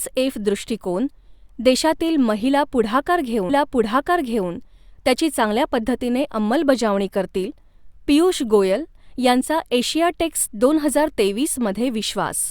F दृष्टीकोन, देशातील महिला पुढाकार घेूवन त्याची चांगल्या पद्धतीने अंमलबजावणी करतील, पीयूष गोयल यांचा एशियाटेक्स दोन हजार तेवीस मध्ये विश्वास